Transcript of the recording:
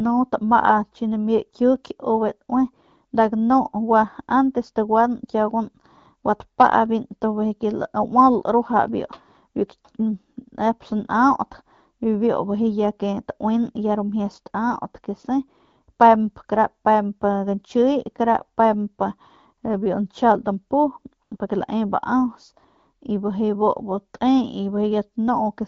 nanu chi nimi kiuyk u bijiy daui nda ganu antes taguan gua tapayban bijiy ke ya uaul ruaja biu ki biu nep sanaut y biu bijiy ya ke tauin ru mjie staut kese kapemp gañchiy kara pemp biu nchaul dampu bijiy lae baaus y bijiy bu te y bijiy ya lanu